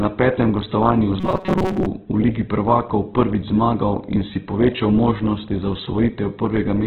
na petem gostovanju v Zlatorogu v ligi prvakov prvič zmagal in si povečal možnosti za osvojitev prvega